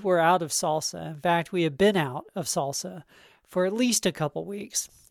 were out of salsa. In fact, we had been out of salsa for at least a couple weeks.